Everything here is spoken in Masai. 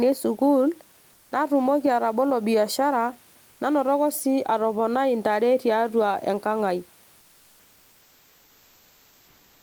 ainei sukuul natumoki atabolo biashara nanotoko sii atoponai intare tiatua enkang ai.